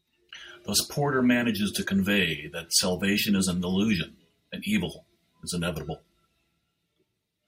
Thus Porter manages to convey that salvation is an illusion, and evil is inevitable.